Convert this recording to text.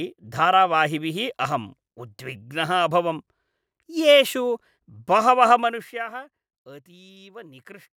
धारावाहिभिः अहम् उद्विग्नः अभवं, येषु बहवः मनुष्याः अतीव निकृष्टाः